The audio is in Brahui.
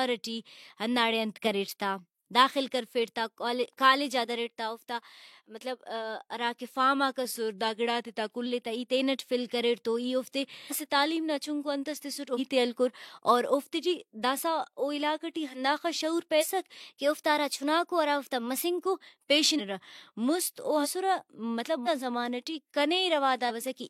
ئٹی ہنداڑے انت کریٹ تا داخل کرفیٹ تا کالج تا دریٹ تا اوفتا مطلب ہراکہ فارماک اسر دا گڑاتے تا کل ئے تا ای تینٹ فل کریٹ تو ای اوفتےاسہ تعلیم نا چنکو انتس تسٹ او ہیتے ہلکر اور اوفتے ٹی داسہ او علاقہ ٹی ہنداخہ شعور پیدا مسک کہ اوفتا ہرا چُھناکو ہرا اوفتا مسنکو پیشن خوانرہ۔ مُست او اسرہ مطلب نا زمانہ ٹی کنے روادار کتوسہ کہ